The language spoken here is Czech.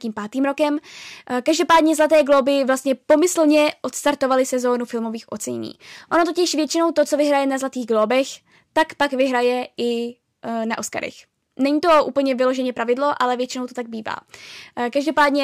nějakým pátým rokem. Eh, každopádně Zlaté globy vlastně pomyslně odstartovaly sezónu filmových ocenění. Ono totiž většinou to, co vyhraje na Zlatých globech, tak pak vyhraje i eh, na Oscarech. Není to úplně vyloženě pravidlo, ale většinou to tak bývá. Eh, každopádně